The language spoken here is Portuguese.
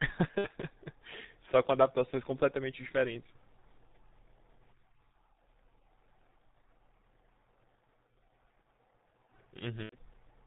Só com adaptações completamente diferentes. Uhum,